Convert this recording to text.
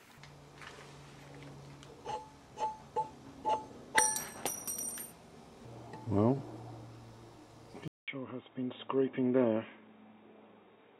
Well, it sure has been scraping there.